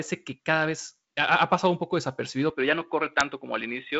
que cada vez ha, pasado un poco desapercibido, pero ya no corre tanto como al inicio